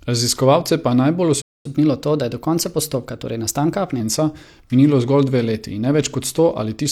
Raziskovalce pa je najbolj osupnilo to, da je do konca postopka, torej nastanka apnenca, minilo zgolj dve leti, in ne več kot sto ali